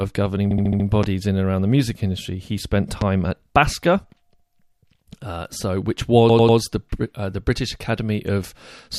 of governing bodies in and around the music industry. He spent time at BASCA, uh, so which was the uh, the British Academy of